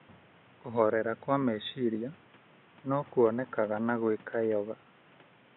Kũhorera kwa meciria no kwonekane na gwĩka yoga.